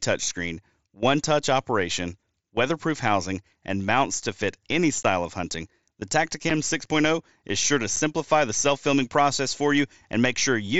touchscreen, one-touch operation, weatherproof housing, and mounts to fit any style of hunting. The Tactacam 6.0 is sure to simplify the self filming process for you and make sure you